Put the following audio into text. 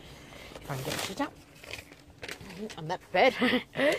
I can get it up. Mm-hmm, I'm that fed.